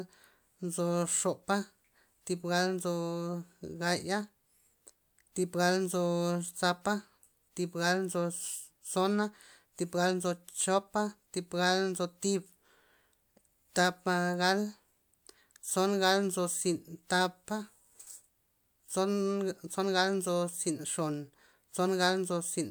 nzo xopa thib gal nzo gaya thib gal nzo zapa thib gal nzo ss- tsona thib gal nzo chopa thib gal nzo thib thapa gal tson gal nzo tzin thapa tson gal nzo tzin xon tson gal nzo tzin